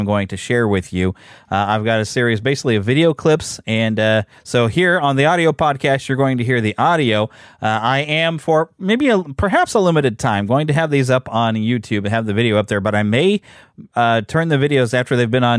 going to share with you. Uh, I've got a series basically of video clips. And uh, so here on the audio podcast, you're going to hear the audio. Uh, I am for maybe a, perhaps a limited time going to have these up on YouTube and have the video up there, but I may uh, turn the videos after they've been on